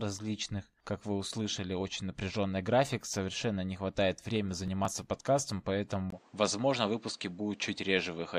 различных. Как вы услышали, очень напряженный график, совершенно не хватает времени заниматься подкастом, поэтому, возможно, выпуски будут чуть реже выходить